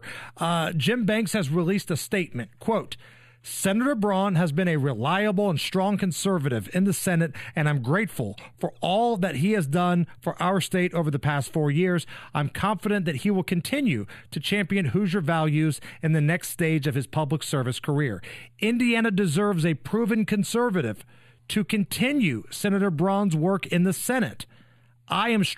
Uh, Jim Banks has released a statement, quote, Senator Braun has been a reliable and strong conservative in the Senate, and I'm grateful for all that he has done for our state over the past four years. I'm confident that he will continue to champion Hoosier values in the next stage of his public service career. Indiana deserves a proven conservative to continue Senator Braun's work in the Senate. I am